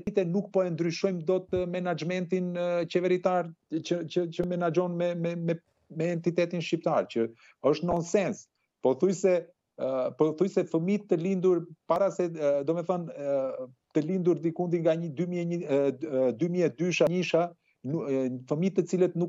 vite nuk po e ndryshojmë dot menaxhmentin qeveritar që që që menaxhon me me me entitetin shqiptar, që është nonsens. Po thuj se po thuj se fëmijët të lindur para se do të thon të lindur dikundi nga një 2002-sha, 2001 a fëmijë të cilët nuk